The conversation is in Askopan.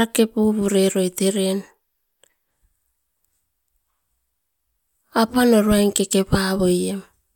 dakerake pipuroit eren apan uruan kekepavoiem